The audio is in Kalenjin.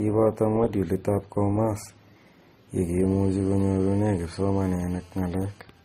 kiboto modulit ab commerce yekimuchi konyorune kipsomaninik ng'alek